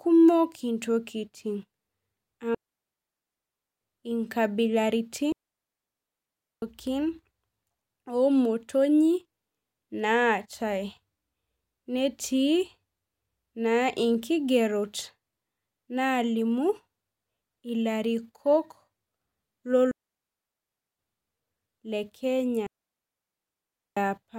ikumok intokitin inkabilaritin pookin omotonyi naatae . Netii naa inkigerot nalimu ilarikok lekenya liapa.